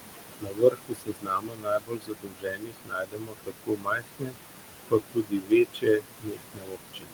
Na vrhu seznama najbolj zadolženih najdemo tako majhne, kot tudi večje, mestne občine.